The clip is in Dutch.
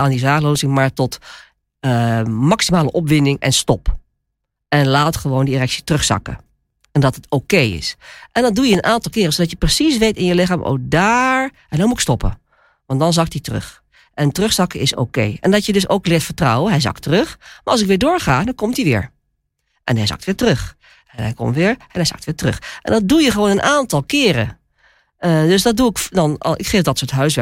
aan die zaadlozing, maar tot eh, maximale opwinding en stop. En laat gewoon die erectie terugzakken dat het oké is. En dat doe je een aantal keren, zodat je precies weet in je lichaam, oh daar, en dan moet ik stoppen. Want dan zakt hij terug. En terugzakken is oké. En dat je dus ook leert vertrouwen, hij zakt terug. Maar als ik weer doorga, dan komt hij weer. En hij zakt weer terug. En hij komt weer en hij zakt weer terug. En dat doe je gewoon een aantal keren. Eh, dus dat doe ik dan. Ik geef dat soort huiswerk